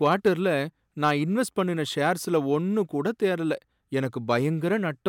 குவார்ட்டர்ல நான் இன்வெஸ்ட் பண்ணுன ஷேர்ஸ்ல ஒன்னு கூட தேறல, எனக்கு பயங்கர நட்டம்!